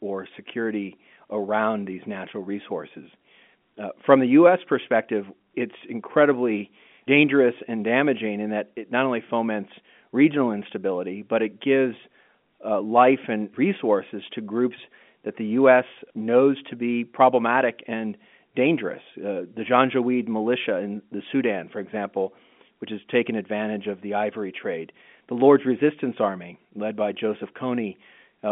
or security around these natural resources. Uh, from the U.S. perspective, it's incredibly dangerous and damaging in that it not only foments regional instability, but it gives uh, life and resources to groups that the U.S. knows to be problematic and dangerous. Uh, the Janjaweed militia in the Sudan, for example, which has taken advantage of the ivory trade. The Lord's Resistance Army, led by Joseph Kony, uh,